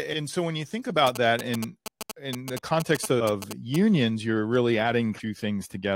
And so when you think about that in in the context of unions, you're really adding two things together,